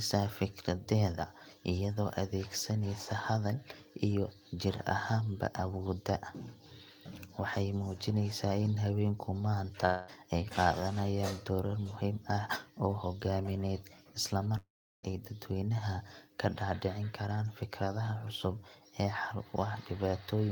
fikradeeda, iyadoo adeegsaneysa hadal iyo jir ahaanba awood. Waxay muujinaysaa in haweenku maanta ay qaadanayaan doorar muhiim ah oo hogaamineed, islamarkaana ay dadweynaha ka dhaadhicin karaan fikradaha cusub ee xal u ah dhibaatooyinka